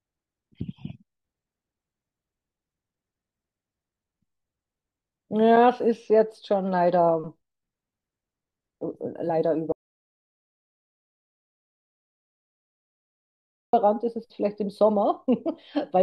Ja, es ist jetzt schon leider leider überrannt. überrannt ist, ist es vielleicht im Sommer, weil